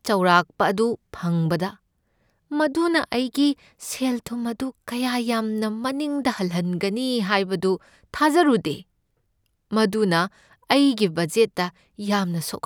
ꯆꯥꯎꯔꯥꯛꯄ ꯑꯗꯨ ꯐꯪꯕꯗ, ꯃꯗꯨꯅ ꯑꯩꯒꯤ ꯁꯦꯜꯊꯨꯝ ꯑꯗꯨ ꯀꯌꯥ ꯌꯥꯝꯅ ꯃꯅꯤꯡꯗ ꯍꯜꯍꯟꯒꯅꯤ ꯍꯥꯏꯕꯗꯨ ꯊꯥꯖꯔꯨꯗꯦ ꯫ ꯃꯗꯨꯅ ꯑꯩꯒꯤ ꯕꯗꯖꯦꯠꯇ ꯌꯥꯝꯅ